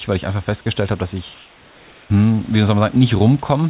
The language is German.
weil ich einfach festgestellt habe, dass ich, hm, wie soll man sagen, nicht rumkomme